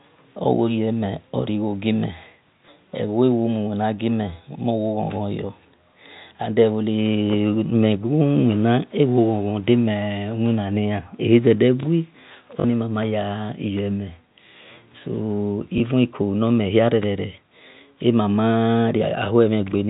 oworigho gime ebho owo mul wina gime mon wo ghan ghon yor and ebo ni me guwina ewo gho gho dime winna nian eze de gui oni mama ya yeme so even ikolu nor mehiarere emama ria hue mhen gbe